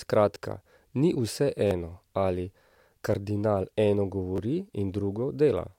Skratka, ni vseeno, ali kardinal eno govori in drugo dela.